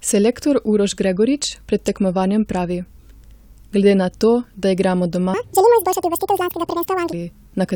Selektor Uroš Gregorič pred tekmovanjem pravi: 'Glede na to, da igramo doma, želimo izboljšati uvrstitev z lanskega prvenstva v Angliji, na